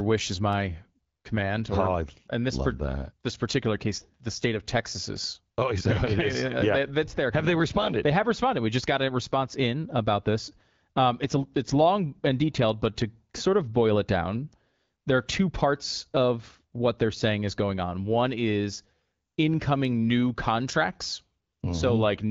wish is my command. Or, oh, I and this love per- that. this particular case, the state of Texas's Oh, is that okay. yeah. That's their. Command. Have they responded? They have responded. We just got a response in about this. Um, it's a, it's long and detailed, but to sort of boil it down, there are two parts of what they're saying is going on. One is incoming new contracts, mm-hmm. so like